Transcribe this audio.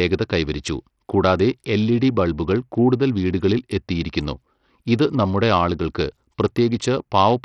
വേഗത കൈവരിച്ചു, കൂടാതെ എൽഇഡി ബൾബുകൾ കൂടുതൽ വീടുകളിൽ എത്തിയിരിക്കുന്നു, ഇത് നമ്മുടെ ആളുകൾക്ക്, പ്രത്യേകിച്ച്